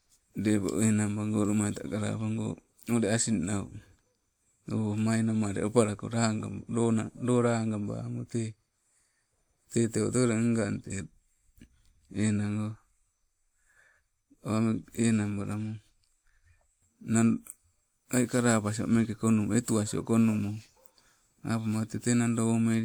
lepo enang bangoo, lomaitai kalapango, oule osinau o mai namale opalako laga loona loo logabama te. Te teu te ule ngang te, enang oh enang balama ai kalapasio meke konu etu asio konumo, apama tete nado